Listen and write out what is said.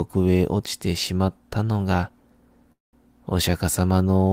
獄へ落ちてしまったのが、お釈迦様の